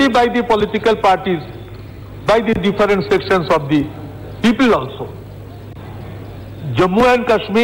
by the political parties, by the different sections of the people also. Jammu and Kashmir,